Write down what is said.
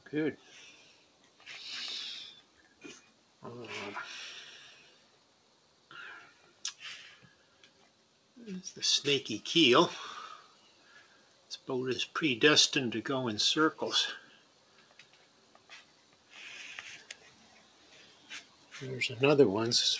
good. Um, there's the snaky keel boat is predestined to go in circles. There's another one that's